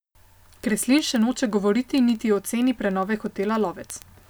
Kreslin še noče govoriti niti o ceni prenove hotela Lovec.